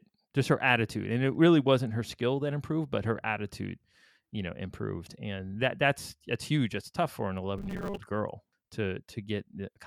just her attitude and it really wasn't her skill that improved but her attitude you know improved and that that's that's huge it's tough for an 11 year old girl to to get